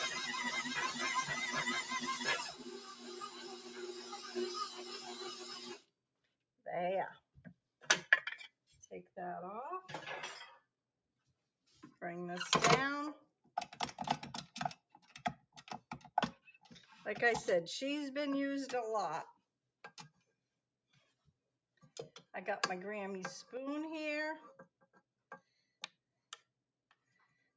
Take that off. Bring this down. Like I said, she's been used a lot. I got my Grammy spoon here.